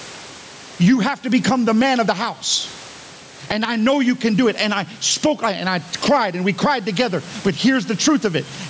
you have to become the man of the house. And I know you can do it. And I spoke and I cried and we cried together. But here's the truth of it